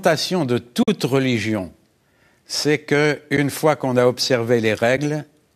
tentation de toute religion, c'est que une fois qu'on a observé les règles,